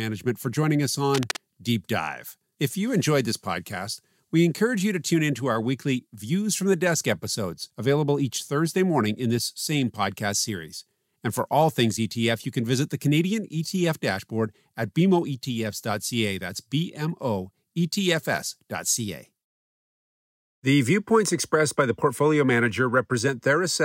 Management, for joining us on Deep Dive. If you enjoyed this podcast, we encourage you to tune in to our weekly Views from the Desk episodes, available each Thursday morning in this same podcast series. And for all things ETF, you can visit the Canadian ETF dashboard at bmoetfs.ca. That's B M O E T F S.ca. The viewpoints expressed by the portfolio manager represent their